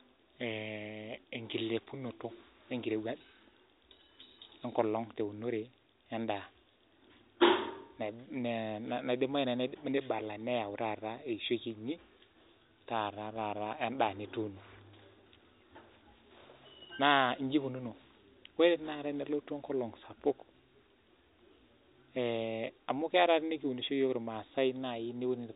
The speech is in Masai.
eh ekilepunoto ekirewuaj ekolong teunore endaa. Naidimayu neibala neyau taata eishoi kinyi naa taata endaa nituuno. Naa iji inkunono, ore naata tenelotu ekolong sapuk eh amu, keya taadi nikiunisho iyiok irmasaae naaji niun